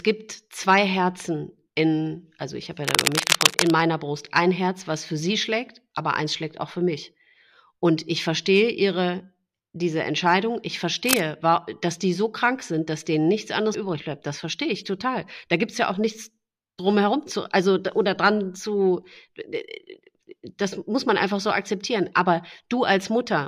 gibt zwei Herzen in, also ich habe ja da über mich gesprochen, in meiner Brust. Ein Herz, was für sie schlägt, aber eins schlägt auch für mich. Und ich verstehe ihre, diese Entscheidung. Ich verstehe, dass die so krank sind, dass denen nichts anderes übrig bleibt. Das verstehe ich total. Da gibt es ja auch nichts drumherum zu, also oder dran zu, das muss man einfach so akzeptieren. Aber du als Mutter